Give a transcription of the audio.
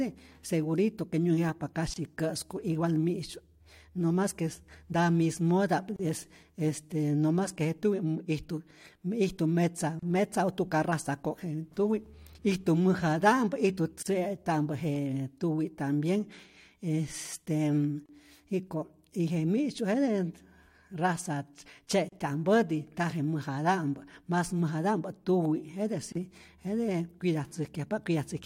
segurito que nyunhyajpa kasyi kä'sku, igual mi'syu' nomas ques nta mismota'p y es este no mas que je tuwi ijtu ijtu metza metza o tuka raza ko'k, je tuwi mäjata'mpä, ijtu tze'ta'mpä j tuwi tambien este jiko' y je mi'syu' jete raza tzye'tyampäti, ntaje mäjata'mpä mas mäjata'mpä' tuwi' jete si jete cuidatzäjkyajpatä cuidatzäjkyajpa